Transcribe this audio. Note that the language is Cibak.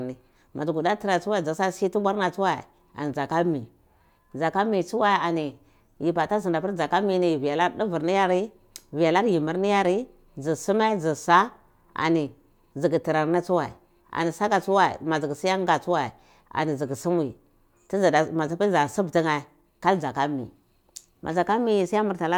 ni madzi tuda tara ni tsuwae maza si tubarna tsuwai ani dzaka mi dzaka mi tsuwai ani yi bata nda pir yar nar yimir nir yare dzi suma dzi sa ani dzuta tarar ni tsuwai ani saka tsuwai dzu siya nga tsuwai ani dzuku summi ti dza madzi ata subbu tinhe kal dzaka mi ma dzaka mi ni kal siya minta nar